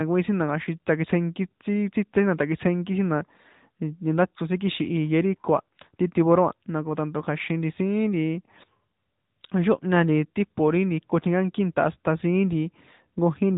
nkojín sin na kja̱xin takitsjenki sin tsítse sin na tsakitsjenkí sin na ndáchro sin kixin iye ri ko a ti tiburón a na ko tanto kja̱xin siín nti nchóhña nti tipo ri iko tjinkánki inta hasta siín nkojín